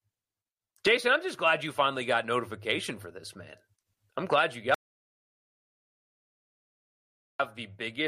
Jason, I'm just glad you finally got notification for this, man. I'm glad you got have the biggest